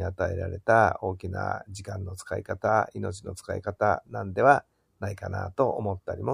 与えられた大きな時間の使い方、命の使い方なんではないかなと思ったりも